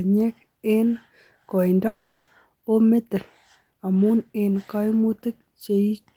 panyeng eng koindoo ometee amuu eng kaimutik